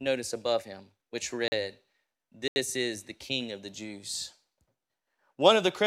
notice above him, which read, This is the King of the Jews. One of the